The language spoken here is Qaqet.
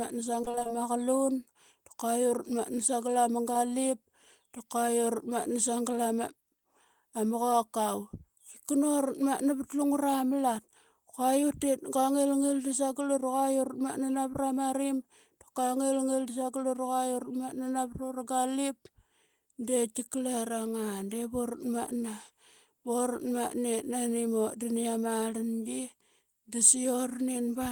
sagal ama qalun, dap kua uratmatna sagal ama galip, da kua uratmatna sagal ama ama qokau. ika naratmatna vat lungura malat. Qua utit i gua ngil ngil da sagal ut i qua uratmatna navra ma rim, da kau ngilngil da sagal ut i qua uratmatna navrura galip de tika lerang aa. Div uratmatna boratmatnna i nani mutdan i amarlangi, da sa qi oranin